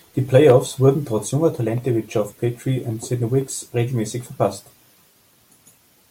Die Playoffs wurden, trotz junger Talente wie Geoff Petrie und Sidney Wicks regelmäßig verpasst.